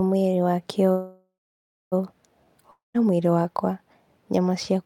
mwĩrĩ wake ũũ, mwĩrĩ wakwa, nyama cia